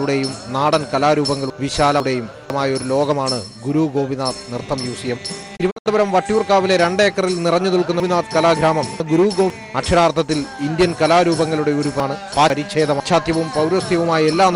നാടൻ കലാരൂപങ്ങളുടെയും വിശാലമായ ഒരു ലോകമാണ് ഗുരു ഗോപിനാഥ് നൃത്ത മ്യൂസിയം തിരുവനന്തപുരം വട്ടിയൂർക്കാവിലെ രണ്ട് ഏക്കറിൽ നിറഞ്ഞു നിൽക്കുന്ന ഗുരു ഗോപിനാഥ് കലാഗ്രാമം അക്ഷരാർത്ഥത്തിൽ ഇന്ത്യൻ കലാരൂപങ്ങളുടെ ഒരു പരിച്ഛേദമാണ് പാശ്ചാത്യവും പൗരസ്ത്യവുമായ എല്ലാ